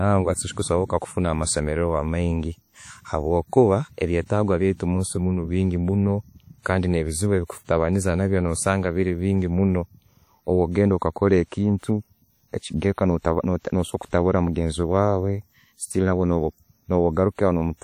nangwa tekisoboka kufuna amasemererwa amaingi habwokuba ebyetago byaitu munsi munu bingi muno kandi nebizibu ebikutabaniza osanga biri bingi muno obwo genda okakora ekintu, ekigarukaho, no sobora kutabura mugenzi wawe,